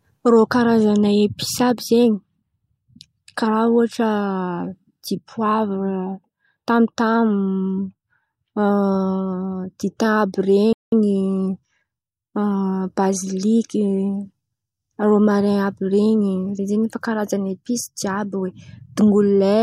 Rô Karazan̈a episy àby zen̈y karà ohatra dipoavra tamotamo, dita àby ren̈y, baziliky, rômarin àby ren̈y zen̈y mety atao karàzany episy jiaby oe dongolo lay.